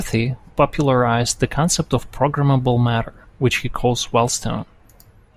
popularized the concept of programmable matter, which he calls "wellstone".